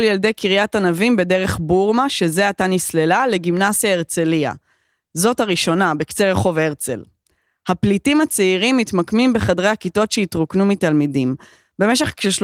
ילדי קריית ענבים בדרך בורמה, שזה עתה נסללה, לגימנסיה הרצליה. זאת הראשונה, בקצה רחוב הרצל. הפליטים הצעירים מתמקמים בחדרי הכיתות שהתרוקנו מתלמידים. במשך כשלושה